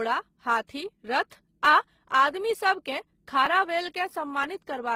हाथी, रथ आ आदमीसबकेँ खारावेलकेँ सम्मानित करबाक